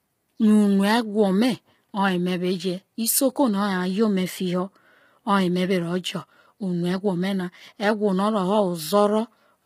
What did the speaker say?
unu egwo me me be je na isoko na oye a ye ome fiho yo me be ro je unu egwo me na, egwo no o roho ozoro